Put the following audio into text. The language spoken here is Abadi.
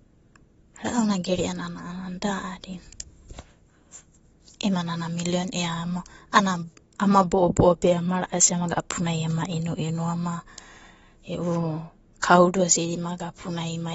ra'auna gere'anana a'ana da a'adina ema nana milion ea a'ana ama bo'obo'o be ama ra'asi amagana apunai ama inuinu ama e'u kauda osidi imaga aounai ima